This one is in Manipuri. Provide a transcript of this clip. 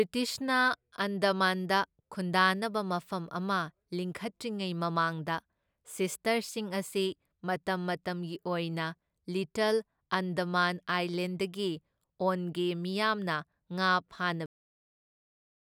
ꯕ꯭ꯔꯤꯇꯤꯁꯅ ꯑꯟꯗꯃꯥꯟꯗ ꯈꯨꯟꯗꯥꯅꯕ ꯃꯐꯝ ꯑꯃ ꯂꯤꯡꯈꯠꯇ꯭ꯔꯤꯉꯩ ꯃꯃꯥꯡꯗ ꯁꯤꯁꯇꯔꯁꯤꯡ ꯑꯁꯤ ꯃꯇꯝ ꯃꯇꯝꯒꯤ ꯑꯣꯏꯅ ꯂꯤꯇꯜ ꯑꯟꯗꯃꯥꯟ ꯑꯥꯏꯂꯦꯟꯗꯒꯤ ꯑꯣꯟꯒꯦ ꯃꯤꯌꯥꯝꯅ ꯉꯥ ꯐꯥꯅꯕꯒꯤꯗꯃꯛ ꯆꯠꯅꯔꯝꯏ꯫